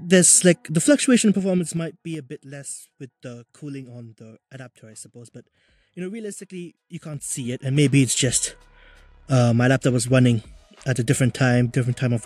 there's like the fluctuation performance might be a bit less with the cooling on the adapter, I suppose, but you know, realistically, you can't see it, and maybe it's just uh, my laptop was running at a different time, different time of